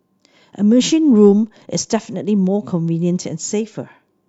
a machine room is definitely more convenient and safer